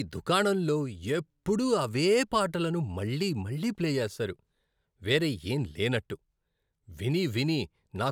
దుకాణంలో ఎప్పుడూ అవే పాటలను మళ్లీ మళ్లీ ప్లే చేస్తారు, వేరే ఏం లేనట్టు. వినీ వినీ